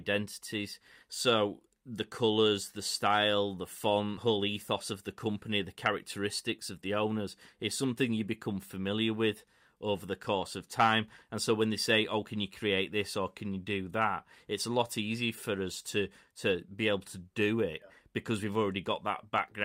identities. So the colours, the style, the fonts whole ethos of the company, the characteristics of the owners, is something you become familiar with over the course of time. And so when they say, "Oh, can you create this or can you do that?" it's a lot easier for us to to be able to do it because we've already got that background